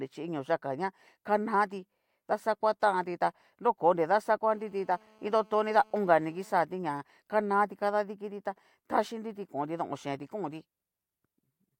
chí iñoyaka ña ganati, daxakuatanti tá nrokonri daxakuanriti tá, iintotoni ta onga ni kixati ña kanati kadadikiti tá taxhíti konti tu ochénti konti.